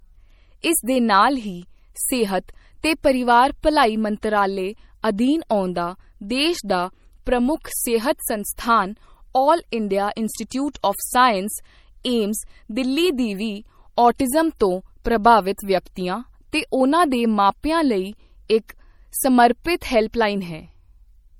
ਇਸ ਦੇ ਨਾਲ ਹੀ, ਸਿਹਤ ਤੇ ਪਰਿਵਾਰ ਭਲਾਈ ਮੰਤਰਾਲੇ ਅਧੀਨ ਆਉਂਦਾ ਦੇਸ਼ ਦਾ ਪ੍ਰਮੁੱਖ ਸਿਹਤ ਸੰਸਥਾਨ all India institute of medical sciences AIIMS, Delhi ਦੀ ਵੀ ਔਟਿਜ਼ਮ ਤੋਂ ਪ੍ਰਭਾਵਿਤ ਵਿਅਕਤੀਆਂ ਤੇ ਉਨ੍ਹਾਂ ਦੇ ਮਾਪਿਆਂ ਲਈ ਇੱਕ ਸਮਰਪਿਤ ਹੈਲਪਲਾਈਨ ਹੈ।